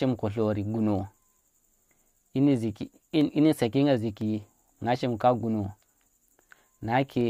shim khullori guno dyi nu suki, dyinu saki nga zuki nga shimka guno nake